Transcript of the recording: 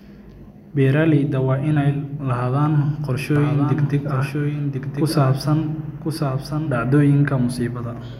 Beeralayda waa inay lahaadaan qorshooyin degdeg ah oo ku saabsan dhacdooyinka musiibada.